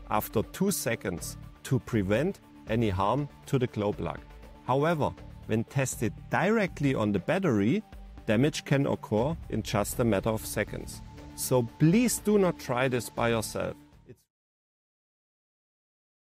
after 2 seconds to prevent any harm to the glow plug. However, when tested directly on the battery, damage can occur in just a matter of seconds. So please do not try this by yourself. It's really dangerous. Thank